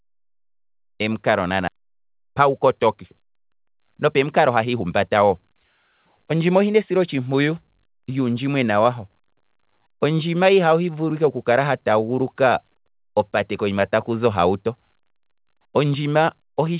em'kalo naana pawukotoki, nopemukalo hahi ihumbata wo, ondjima ohina esilo tshimpuyu lyuundjimwena waho, ondjima ihahi vulu ike okukala ha taaguluka opate koyima takuzi ohauto, ondjima ohishi